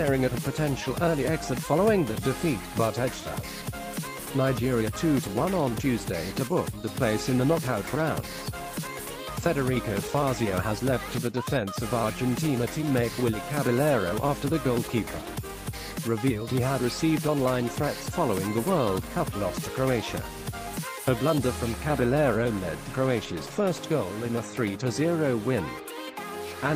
staring at a potential early exit following the defeat, but edged out Nigeria 2-1 on Tuesday to book the place in the knockout rounds. Federico Fazio has leapt to the defence of Argentina teammate Willy Caballero after the goalkeeper revealed he had received online threats following the World Cup loss to Croatia. A blunder from Caballero led to Croatia's first goal in a 3-0 win